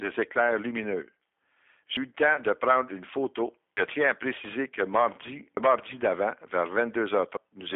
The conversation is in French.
des éclairs lumineux. J'ai le temps de prendre une photo. Je tiens à préciser que, mardi, mardi d'avant, vers 22h30, nous